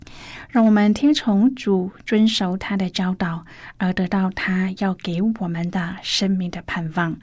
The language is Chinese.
让我们听从主，遵守他的教导，而得到他要给我们的生命的盼望，